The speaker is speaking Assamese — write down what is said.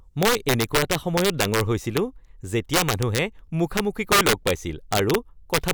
মই এনেকুৱা এটা সময়ত ডাঙৰ হৈছিলোঁ যেতিয়া মানুহে মুখামুখিকৈ লগ পাইছিল আৰু কথা